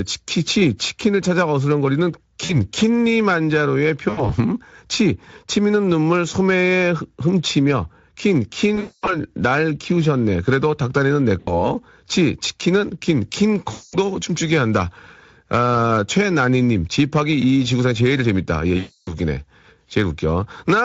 치키, 치, 치킨을 찾아 어스렁거리는 킨, 킨니 만자로의 표범. 치, 치미는 눈물 소매에 훔치며, 킨, 킨 세월 날 키우셨네. 그래도 닭다리는 내꺼 치치, 킨은 킨, 킨콩도 춤추게 한다. 아, 최나니님, 집하기 이 지구상 제일 재밌다. 예, 웃기네. 제일 웃겨.